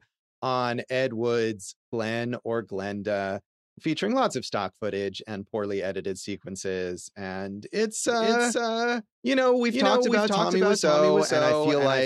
on Ed Wood's *Glen or Glenda, featuring lots of stock footage and poorly edited sequences. And it's, uh, you know, we've talked about Tommy Wiseau, and I feel like